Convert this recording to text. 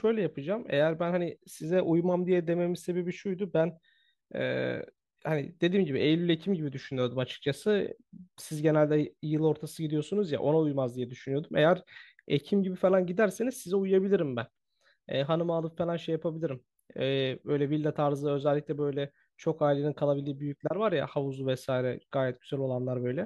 şöyle yapacağım. Eğer ben hani size uymam diye dememin sebebi şuydu. Ben Ee, hani dediğim gibi Eylül-Ekim gibi düşünüyordum açıkçası. Siz genelde yıl ortası gidiyorsunuz ya ona uymaz diye düşünüyordum. Eğer Ekim gibi falan giderseniz size uyabilirim ben. Ee, hanımı alıp falan şey yapabilirim. Ee, böyle villa tarzı özellikle böyle çok ailenin kalabildiği büyükler var ya havuzu vesaire gayet güzel olanlar böyle.